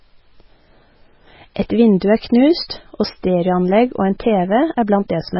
Et vindu er knust, og stereoanlegg og en tv er blant det som